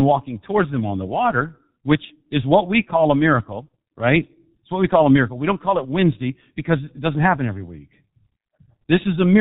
walking towards them on the water, which is what we call a miracle, right? It's what we call a miracle. We don't call it Wednesday because it doesn't happen every week. This is a